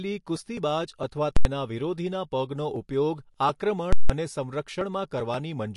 કુસ્તીબાજ અથવા તેના વિરોધીના પગનો ઉપયોગ આક્રમણ અને સંરક્ષણમાં કરવાની